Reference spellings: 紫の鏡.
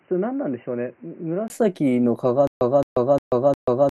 す、何なんでしょうね。む紫の鏡け